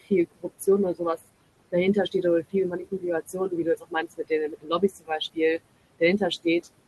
viel Korruption oder sowas dahinter steht oder wie viel Manipulation, wie du jetzt auch meintest, mit den, mit den Lobbys zum Beispiel, dahinter steht.